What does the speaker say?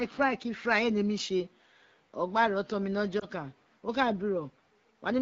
frying tse o gba ri oton mi ni ojo okar o ka biro wo wai nemi